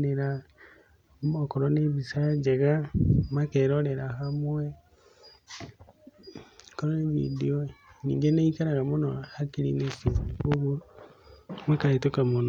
okorwo nĩ mbica njega makerora hamwe, okorwo nĩ bindiũ. Ningĩ nĩ ĩikaraga mũno hakiri-inĩ ciao koguo makahĩtũka mũno